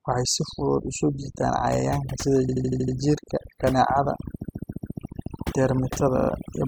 waxay si fudud usojitan cayayanka sidhi jirka, kanecada, bermatada, iyo